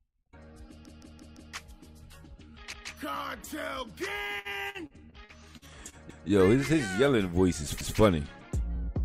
Cartel gang. Yo, his his yelling voice is funny.